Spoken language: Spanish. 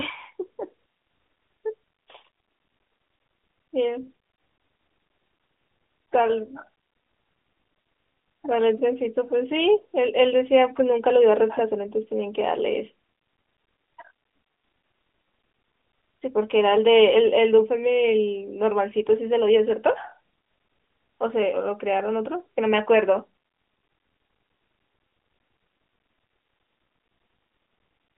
de tal Vale, el trencito, pues sí, él, él decía, pues nunca lo iba a reemplazar, entonces tenían que darle ese. Sí, porque era el de, el, el Duffel, el normalcito, sí se lo dio, ¿cierto? O se, o lo crearon otro, que no me acuerdo.